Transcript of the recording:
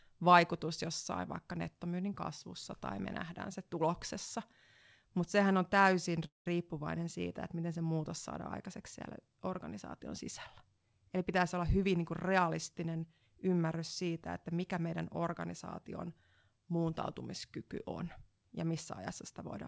vaikutus jossain vaikka nettomyynnin kasvussa tai me nähdään se tuloksessa. Mutta sehän on täysin riippuvainen siitä, että miten se muutos saadaan aikaiseksi siellä organisaation sisällä. Eli pitäisi olla hyvin niin kuin realistinen ymmärrys siitä, että mikä meidän organisaation muuntautumiskyky on ja missä ajassa sitä voidaan